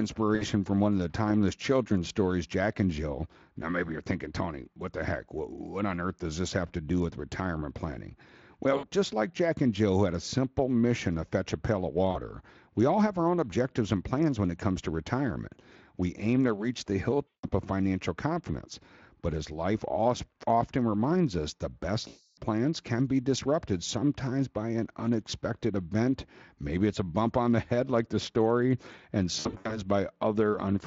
inspiration from one of the timeless children's stories, Jack and Jill. Now, maybe you're thinking, Tony, what the heck? What, what on earth does this have to do with retirement planning? Well, just like Jack and Jill, who had a simple mission to fetch a pail of water, we all have our own objectives and plans when it comes to retirement. We aim to reach the hilltop of financial confidence. But as life often reminds us, the best plans can be disrupted sometimes by an unexpected event. Maybe it's a bump on the head, like the story, and sometimes by other